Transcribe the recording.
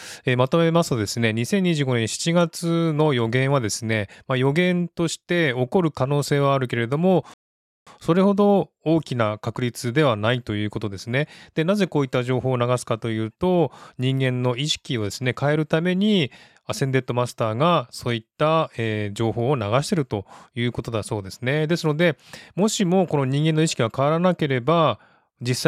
えー、まとめますとですね、2025年7月の予言はですね、まあ、予言として起こる可能性はあるけれども、それほど大きな確率ではないということですね。で、なぜこういった情報を流すかというと、人間の意識をですね、変えるために、アセンデッドマスターがそういった、えー、情報を流しているということだそうですね。ですので、もしもこの人間の意識が変わらなければ、実